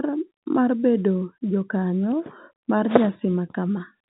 mar bedo jakanyo mar nyasi makama.